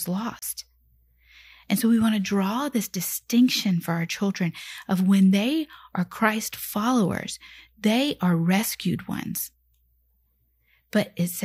lost. And so we want to draw this distinction for our children of when they are Christ followers, they are rescued ones. But it says